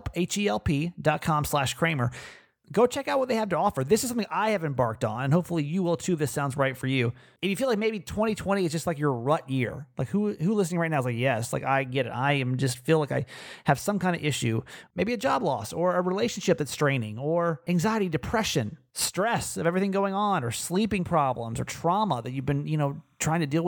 H-E-L-P dot com slash Kramer. Go check out what they have to offer. This is something I have embarked on, and hopefully you will too. This sounds right for you. If you feel like maybe 2020 is just like your rut year, like who who listening right now is like, yes, like I get it. I am just feel like I have some kind of issue, maybe a job loss or a relationship that's straining, or anxiety, depression, stress of everything going on, or sleeping problems, or trauma that you've been you know trying to deal